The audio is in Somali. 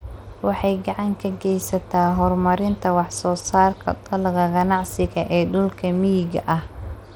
Waxay gacan ka geysataa horumarinta wax soo saarka dalagga ganacsiga ee dhulka miyiga ah.